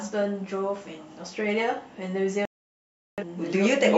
husband drove in Australia in New Zealand in the U